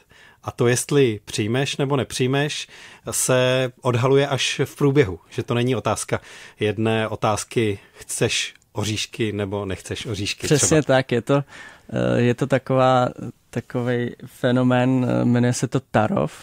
a to, jestli přijmeš nebo nepřijmeš, se odhaluje až v průběhu, že to není otázka jedné otázky, chceš oříšky nebo nechceš oříšky. Přesně třeba. tak, je to, eh, je to taková, takový fenomén, eh, jmenuje se to Tarov